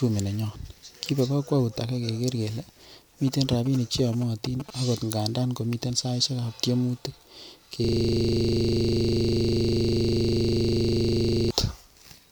uchumi nenyon, kiibe kokwout age kegeer kele miten rabinik cheyomotin agon ngandan komiten saisiek ab tiemutik, kegeer